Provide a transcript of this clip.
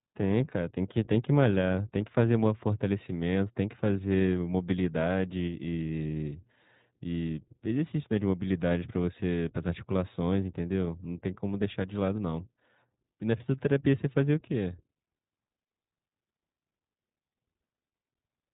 Tem, cara, tem que, tem que malhar, tem que fazer mo- fortalecimento, tem que fazer mobilidade e, e exercício, né, de mobilidade pra você, para articulações, entendeu? Não tem como deixar de lado, não. E na fisioterapia você fazia o quê?